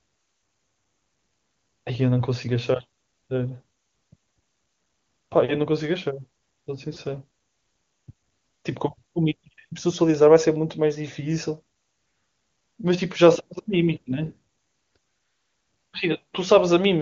Aí eu não consigo achar. Sério. Pá, eu não consigo achar. Sou sincero. Tipo, com com mímica, tipo, socializar vai ser muito mais difícil. Mas tipo, já sabes a mímica, né? Imagina, tu sabes a mímica,